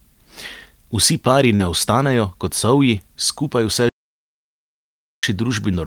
Vsi pari ne ostanejo, kot sovji, skupaj vse naši družbi